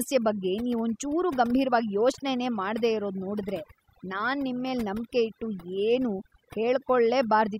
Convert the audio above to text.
ಬಗ್ಗೆ ನೀವೊಂಚೂರೂ ಗಂಭೀರ್ವಾಗ್‌ ಯೋಚ್ನೆನೇ ಮಾಡ್ದೆರೋದ್‌ ನೋಡುದ್ರೆ ನಾನ್‌ ನಿಮ್ಮೇಲ್‌ ನಂಬ್ಕೆ ಇಟ್ಟು ಏನ್ನೂ ಹೇಳ್ಕೊಳ್ಲೇಬಾರ್ದಿತ್ತೇನೋ,